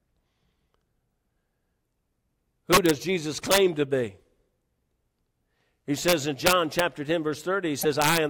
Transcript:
Who does Jesus claim to be? He says in John chapter 10, verse 30, he says, I and